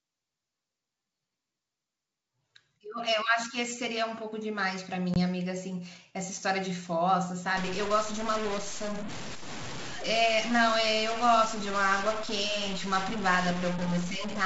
Eu, eu acho que esse seria um pouco demais para mim, amiga, assim, essa história de fossa, sabe? Eu gosto de uma louça É, não, é, eu gosto de uma água quente, uma privada para eu poder